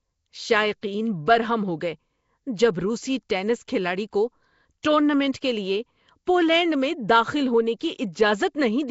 شائقین برہم ہو گئے جب روسی ٹینس کھلاڑی کو ٹورنامنٹ کے لیے پولینڈ میں داخل ہونے کی اجازت نہیں